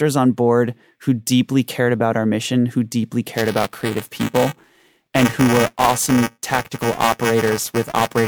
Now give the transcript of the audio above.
on board who deeply cared about our mission, who deeply cared about creative people, and who were awesome tactical operators with operating